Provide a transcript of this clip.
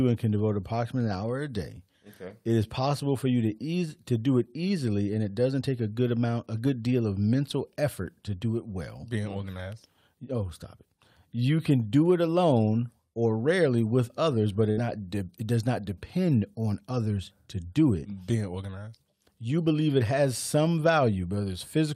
and can devote approximately an hour a day. Okay. It is possible for you to ease to do it easily, and it doesn't take a good amount, a good deal of mental effort to do it well. Being organized. Oh, stop it! You can do it alone or rarely with others, but it not de- it does not depend on others to do it. Being organized you believe it has some value, whether it's physical,